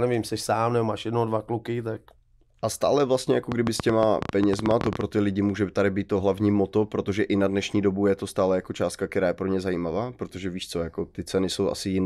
nevím, jsi sám, nebo máš jedno, dva kluky, tak a stále vlastně jako kdyby s těma penězma, to pro ty lidi může tady být to hlavní moto, protože i na dnešní dobu je to stále jako částka, která je pro ně zajímavá, protože víš co, jako ty ceny jsou asi jiné,